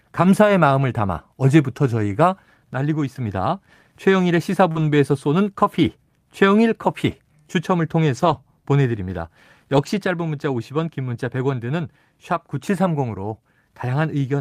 감사의 마음을 담아 어제부터 저희가 날리고 있습니다. 최영일의 시사본부에서 쏘는 커피, 최영일 커피 추첨을 통해서 보내드립니다. 역시 짧은 문자 50원, 긴 문자 100원 드는 샵 9730으로 다양한 의견